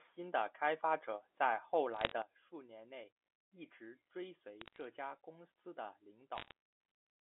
新的开发者在后来的数年内一直追随这家公司的领导。